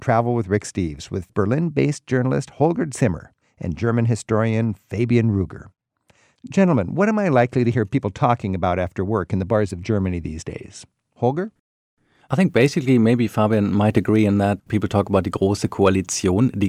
Travel with Rick Steves with Berlin based journalist Holger Zimmer and German historian Fabian Rueger. Gentlemen, what am I likely to hear people talking about after work in the bars of Germany these days? Holger? I think basically maybe Fabian might agree in that people talk about the Große Koalition, the